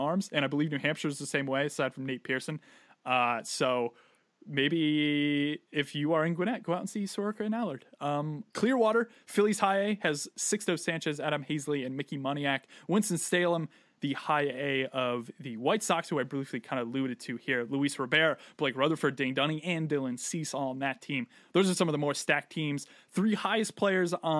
arms, and I believe New Hampshire is the same way, aside from Nate Pearson. Uh, so maybe if you are in Gwinnett, go out and see Soroka and Allard. Um, Clearwater, Phillies High A has Sixto Sanchez, Adam Haseley, and Mickey Moniak. Winston Salem, the High A of the White Sox, who I briefly kind of alluded to here. Luis Robert, Blake Rutherford, Dane Dunning, and Dylan Cease all on that team. Those are some of the more stacked teams. Three highest players on